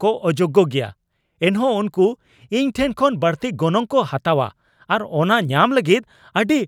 ᱚᱡᱳᱜᱽ ᱜᱮᱭᱟ, ᱮᱱᱦᱚᱸ ᱩᱱᱠᱩ ᱤᱧ ᱴᱷᱮᱱ ᱠᱷᱚᱱ ᱵᱟᱹᱲᱛᱤ ᱜᱚᱱᱚᱝ ᱠᱚ ᱦᱟᱛᱟᱣᱟ ᱟᱨ ᱚᱱᱟ ᱧᱟᱢ ᱞᱟᱹᱜᱤᱫ ᱟᱹᱰᱤ